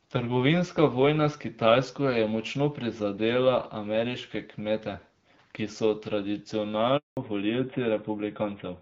Trgovinska vojna s Kitajsko je močno prizadela ameriške kmete, ki so tradicionalno volivci republikancev.